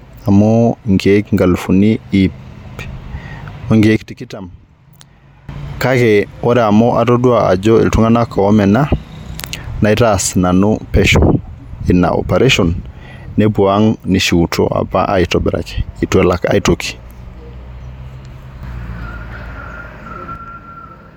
amu inkiek nkalifuni iip onkiek tikitam , kake ore amu atodua ajo iltunganak omena naitaas nanu pesho ina operation nepuo ang nishiutua apa aitobiraki itu elak aitoki.